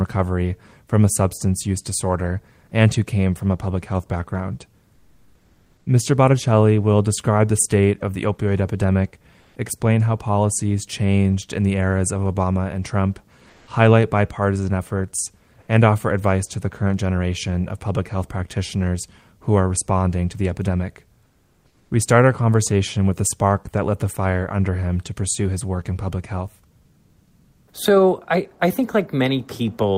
recovery from a substance use disorder and who came from a public health background. Mr. Botticelli will describe the state of the opioid epidemic explain how policies changed in the eras of Obama and Trump, highlight bipartisan efforts, and offer advice to the current generation of public health practitioners who are responding to the epidemic. We start our conversation with the spark that lit the fire under him to pursue his work in public health. So I, I think, like many people